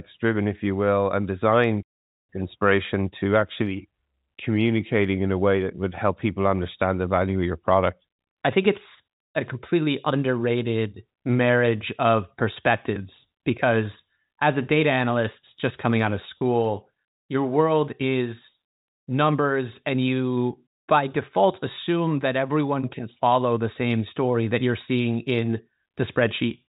driven, if you will, and design inspiration to actually communicating in a way that would help people understand the value of your product? I think it's a completely underrated marriage of perspectives because as a data analyst just coming out of school, your world is numbers and you by default assume that everyone can follow the same story that you're seeing in the spreadsheet.